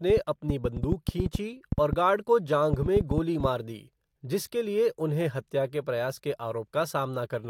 ने अपनी बंदूक खींची और गार्ड को जाँघ में गोली मार दी, जिनके लिए उन्हें हत्या के प्रयास के आरोप का सामना करना